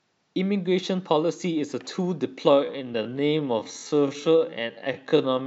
immigration policy is a tool deployed in the name of social and economic